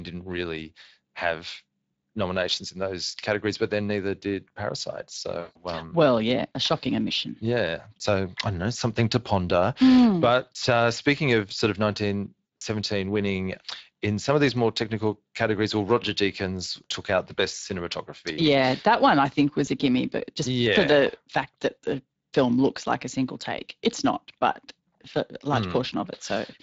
didn't really have nominations in those categories, but then neither did Parasite. So, um, well, yeah, a shocking omission. Yeah. So, I don't know, something to ponder. Mm. But uh, speaking of sort of 1917 winning, in some of these more technical categories, well, Roger Deakins took out the best cinematography. Yeah, that one I think was a gimme, but just yeah. for the fact that the film looks like a single take, it's not, but for a large mm. portion of it. So,